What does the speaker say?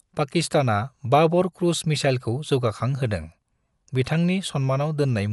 पाकिस्तानआ बाबर क्रूज मिसाइलखौ जौगाखां होदों, बिथांनि सनमानाव दोननाय